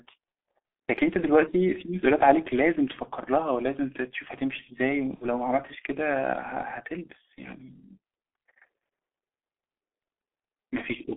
لكن انت دلوقتي في مسؤوليات عليك لازم تفكر لها ولازم تشوف هتمشي ازاي ولو ما عملتش كده ه- هتلبس يعني مفيش